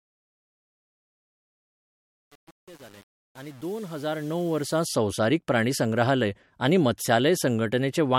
एकुणशे एकूणअंयशीं वर्सा लोकांखातीर उक्तें जालें आनी दोन हजार णव वर्सा संवसारीक प्राणीसंग्रहालय आनी मत्स्यालय संघटनेचें